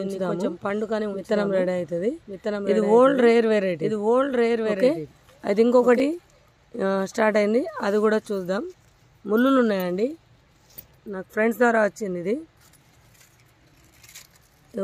దీన్ని కొంచెం పండుగానే ఉంచుదాము విత్తనం రెడీ అవుతుంది ఇది ఓల్డ్ రేర్ వెరైటీ ఓకే అది ఇంకొకటి స్టార్ట్ అయింది అది కూడా చూద్దాం ముళ్ళులు ఉన్నాయండి నాకు ఫ్రెండ్స్ ద్వారా వచ్చింది ఇది ఇగో